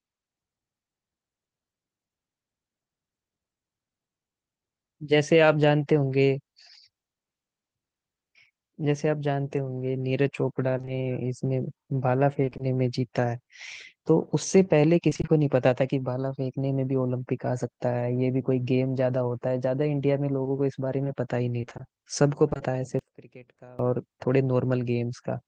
जैसे आप जानते होंगे जैसे आप जानते होंगे नीरज चोपड़ा ने इसमें भाला फेंकने में जीता है तो उससे पहले किसी को नहीं पता था कि भाला फेंकने में भी ओलंपिक आ सकता है ये भी कोई गेम ज्यादा होता है ज्यादा इंडिया में लोगों को इस बारे में पता ही नहीं था सबको पता है सिर्फ क्रिकेट का और थोड़े नॉर्मल गेम्स का